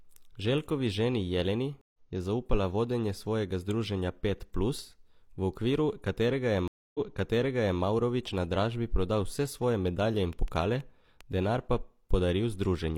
Željkovi ženi Jeleni je zaupala vodenje svojega združenja Pet plus, v okviru katerega je Mavrović na dražbi prodal vse svoje medalje in pokale, denar pa podaril združenju.